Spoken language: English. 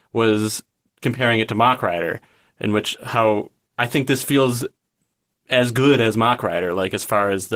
was comparing it to Mach Rider, in which how I think this feels as good as Mach Rider, like as far as